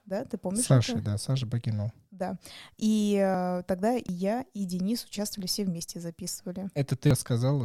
да, ты помнишь? Саша, да, Саша Бакинул. Да. И э, тогда и я, и Денис участвовали, все вместе записывали. Это ты рассказала,